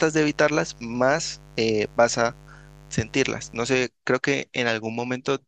de evitarlas, más eh, vas a sentirlas. No sé, creo que en algún momento